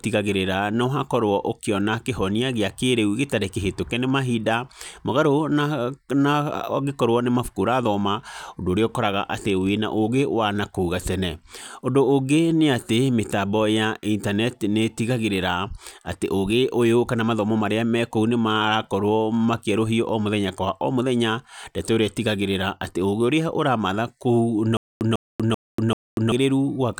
ũtigagĩrĩra nĩ wakorwo ũkĩona kĩhonia gĩakĩrĩu gĩtarĩ kĩhetũke nĩ mahinda, mũgaro na na angĩkorwo nĩ mabuku ũrathoma, ũndũ ũrĩa koraga wĩna ũgĩ wanakũu gatene, ũndũ ũngĩ nĩ atĩ, mĩtambo ya intaneti nĩ tigagĩrĩra atĩ ũgĩ ũyũ, kana mathomo marĩa mekũu, nĩ makorwo makĩerũhio o mũthenya kwa o mũthenya, ndeto ĩrĩa ĩtigagĩrĩra atĩ ũgĩ ũrĩa ũramatha kũu, nĩ mwagĩrĩru gwa